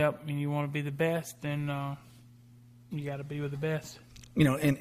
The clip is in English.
and you want to be the best, then uh, you got to be with the best. You know, and